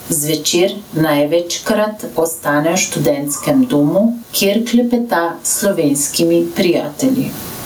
Zvečer največkrat ostane v študentskem domu, kjer klepeta s slovenskimi prijatelji.